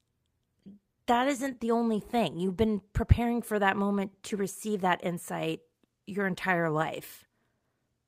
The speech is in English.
that isn't the only thing. You've been preparing for that moment to receive that insight your entire life.